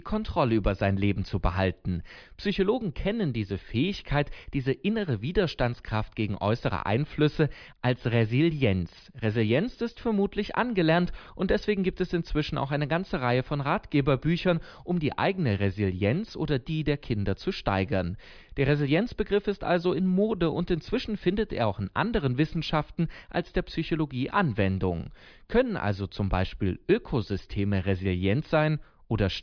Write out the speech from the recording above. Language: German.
Kontrolle über sein Leben zu behalten. Psychologen kennen diese Fähigkeit, diese innere Widerstandskraft gegen äußere Einflüsse als Resilienz. Resilienz ist vermutlich angelernt und deswegen gibt es inzwischen auch eine ganze Reihe von Ratgeberbüchern, um die eigene Resilienz oder die der Kinder zu steigern. Der Resilienzbegriff ist also in Mode und inzwischen findet er auch in anderen Wissenschaften als der Psychologie Anwendung. Anwendungen, können also zum Beispiel Ökosysteme resilient sein oder